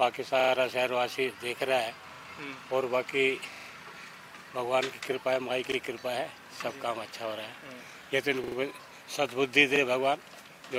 बाकी सारा शहरवासी देख रहा है हम्म। और बाकी भगवान की कृपा है माई की कृपा है सब काम अच्छा हो रहा है हम्म। ये तो इनको सदबुद्धि दे भगवान जो